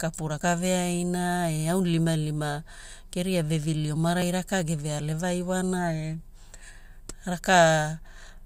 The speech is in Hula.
kapu rakaveaina e aunilimalima geria vevili omarai raka gevealeva iwana e raka